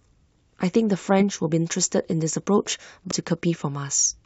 I think the French will be interested in this approach but to copy from us